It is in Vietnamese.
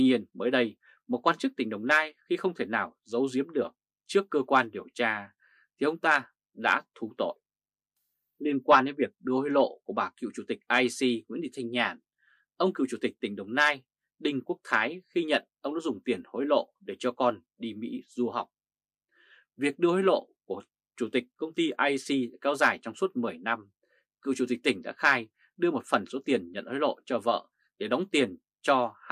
nhiên mới đây, một quan chức tỉnh Đồng Nai khi không thể nào giấu giếm được trước cơ quan điều tra thì ông ta đã thú tội. Liên quan đến việc đưa hối lộ của bà cựu chủ tịch IC Nguyễn Thị Thanh Nhàn, ông cựu chủ tịch tỉnh Đồng Nai Đinh Quốc Thái khi nhận ông đã dùng tiền hối lộ để cho con đi Mỹ du học. Việc đưa hối lộ của Chủ tịch công ty IC kéo dài trong suốt 10 năm, cựu Chủ tịch tỉnh đã khai đưa một phần số tiền nhận hối lộ cho vợ để đóng tiền cho